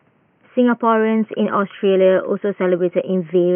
Singaporeans in Australia also celebrated in various